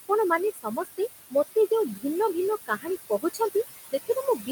ଆପଣମାନେ ସମସ୍ତେ ମୋତେ ଯେଉଁ ଭିନ୍ନ ଭିନ୍ନ କାହାଣୀ କହୁଛନ୍ତି, ସେଥିରେ ମୁଁ